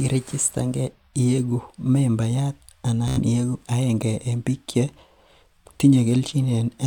sirichistange ieku membayaat anan ieku aenge en bik che tinye kelchin en National